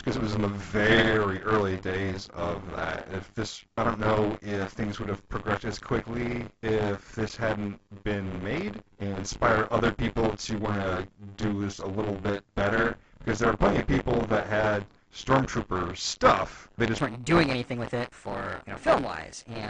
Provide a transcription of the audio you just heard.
because it was in the very early days of that. If this, I don't know if things would have progressed as quickly if this hadn't been made and inspire other people to want to do a little bit better because there are plenty of people that had stormtrooper stuff. They just weren't doing anything with it for you know film wise, and